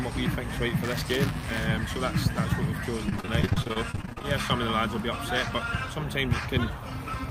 what we think's right for this game. Um, so that's that's what we've chosen tonight. So yeah, some of the lads will be upset, but sometimes it can